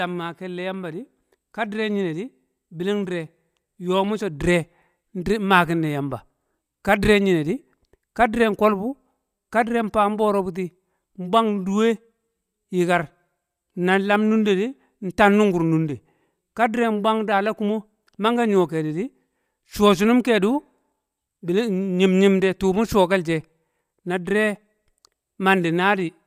lam maa kelle yamba di, ke dire nyino di bihina dire, yo mu so dire, ndri nmakim ne yamba, ka dire nyine di, ka dire nkol bu, ka dire nfaan boro buti nbwang nduwe, yikar, nan lam nunde nta nnungur nunde, ka dire bwang ndala kumo mange nyo kedi di, cuwo shi num kedi di, cuwo shi num kedi wu di yim yim de tuu mu cuwo kel she, na dire mandi naa di,